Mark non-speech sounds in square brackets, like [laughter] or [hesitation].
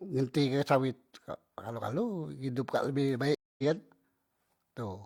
Nge [hesitation] ngenti e sawet kak kalu- kalu idop kak lebih baek kan tu.